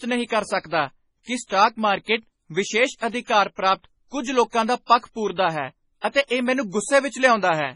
ਨਹੀਂ ਕਰ ਸਕਦਾ ਕਿ ਸਟਾਕ ਮਾਰਕੀਟ ਵਿਸ਼ੇਸ਼ ਅਧਿਕਾਰ ਪ੍ਰਾਪਤ ਕੁੱਝ ਲੋਕਾਂ ਦਾ ਪੱਖ ਪੂਰਦਾ ਹੈ ਅਤੇ ਇਹ ਮੈਨੂੰ ਗੁੱਸੇ ਵਿੱਚ ਲਿਆਉਂਦਾ ਹੈ।